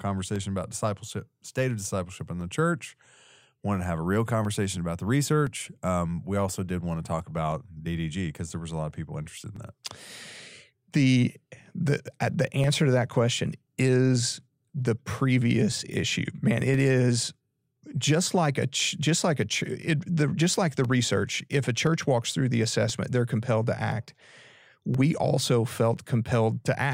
conversation about discipleship, state of discipleship in the church. Wanted to have a real conversation about the research. Um, we also did want to talk about DDG because there was a lot of people interested in that. The the the answer to that question is the previous issue. Man, it is just like a just like a it, the, just like the research. If a church walks through the assessment, they're compelled to act. We also felt compelled to